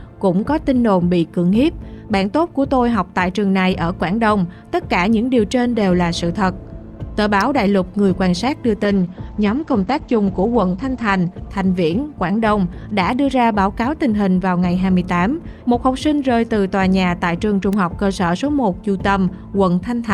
cũng có tin đồn bị cưỡng hiếp. Bạn tốt của tôi học tại trường này ở Quảng Đông, tất cả những điều trên đều là sự thật. Tờ báo Đại lục Người quan sát đưa tin, nhóm công tác chung của quận Thanh Thành, Thành Viễn, Quảng Đông đã đưa ra báo cáo tình hình vào ngày 28. Một học sinh rơi từ tòa nhà tại trường trung học cơ sở số 1 Chu Tâm, quận Thanh